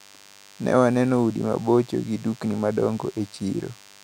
Newaneno udi mabocho gi dukni madongo e chiro.